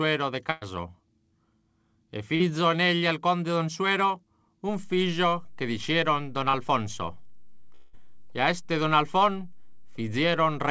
Suero de Caso. E fizo en ella el conde Don Suero un fillo que dijeron Don Alfonso. Y a este Don Alfón fizieron rey de